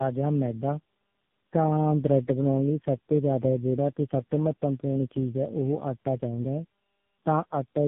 جاں میدہ، تاں بریڈ بناؤن لئی سب توں مہتوپون چیز آٹا چاہیدا اے۔ تاں آٹا